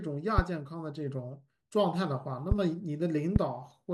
种亚健康的这种状态的话，那么你的领导或者